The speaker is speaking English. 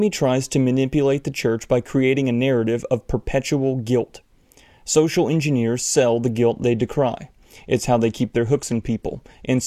tries to manipulate the church by creating a narrative of perpetual guilt. Social engineers sell the guilt they decry. It's how they keep their hooks in people and